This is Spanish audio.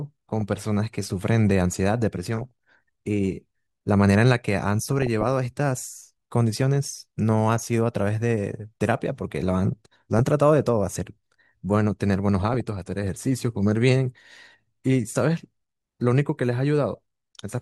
con personas que sufren de ansiedad, depresión, y la manera en la que han sobrellevado estas condiciones no ha sido a través de terapia, porque lo han, lo han tratado de todo, hacer bueno, tener buenos hábitos, hacer ejercicio, comer bien y, ¿sabes? Lo único que les ha ayudado a estas